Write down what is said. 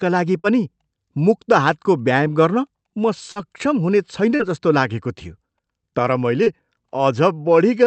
लागि पनि मुक्त हातको व्यायाम गर्न म सक्षम हुनेछैन जस्तो लागेको थियो, तर मैले अझ बढी